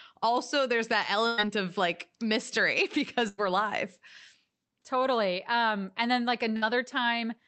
also, there's that element of like mystery because we're live. Totally. Um, and then like another time